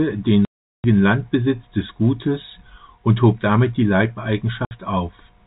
den riesigen Landbesitz des Gutes und hob damit die Leibeigenschaft auf.